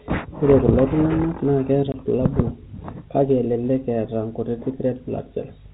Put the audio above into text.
Ore kulo tunganak naa ketaa ibulabul kake elelek eta nkutiti red blood cells.